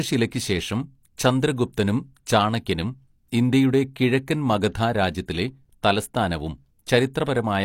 തക്ഷശിലയ്ക്ക് ശേഷം ചന്ദ്രഗുപ്തനും ചാണക്യനും ഇന്ത്യയുടെ കിഴക്കൻ മഗധ രാജ്യത്തിലെ തലസ്ഥാനവും ചരിത്രപരമായ